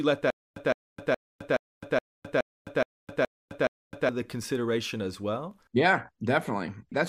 let that of the consideration as well? Yeah, definitely. That's